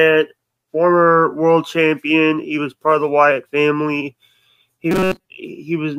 former world champion. He was part of the Wyatt family. He was he was